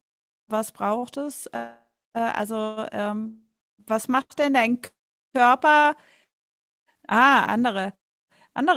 was braucht es? Äh, äh, also ähm, was macht denn dein Körper? Ah, andere, andere